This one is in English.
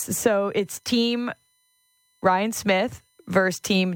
So it's team Ryan Smith versus team